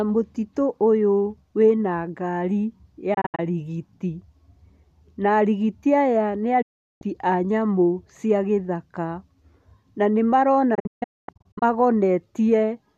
mũtitũ ũyũ wĩna ngari ya arigiti na arigiti aya nĩ a nyamũ cia gĩthaka, na nĩmaronania magonetie